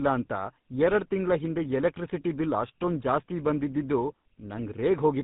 ಅಂತ ಎರಡ್ ತಿಂಗ್ಳ ಹಿಂದೆ ಎಲೆಕ್ಟ್ರಿಸಿಟಿ ಬಿಲ್ ಅಷ್ಟೊಂದ್ ಜಾಸ್ತಿ ಬಂದಿದ್ದಿದ್ದು ನಂಗ್ ರೇಗ್ಹೋಗಿತ್ತು.